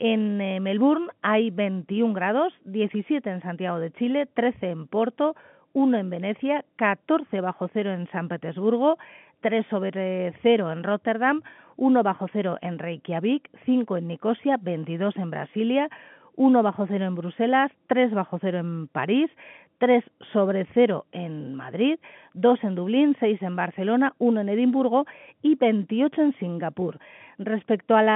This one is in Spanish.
en eh, Melbourne hay 21 grados, 17 en Santiago de Chile, 13 en Porto, 1 en Venecia, 14 bajo cero en San Petersburgo, 3 sobre 0 en Rotterdam, 1 bajo cero en Reykjavik, 5 en Nicosia, 22 en Brasilia, 1 bajo cero en Bruselas, 3 bajo cero en París, 3 sobre 0 en Madrid, 2 en Dublín, 6 en Barcelona, 1 en Edimburgo y 28 en Singapur. Respecto a